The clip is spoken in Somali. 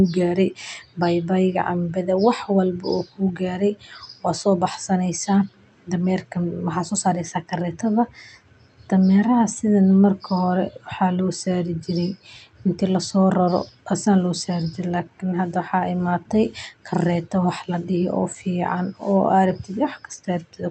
hada waxa imatey kareta wax ladihi oo fican oo aad